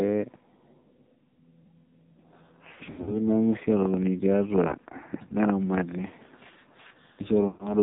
pee etumoki naa ing'uesin aatotoni tiatua neramati, nishoru